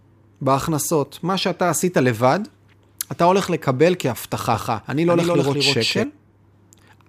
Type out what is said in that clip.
בהכנסות. מה שאתה עשית לבד, אתה הולך לקבל כהבטחה. אני לא הולך לראות שקל,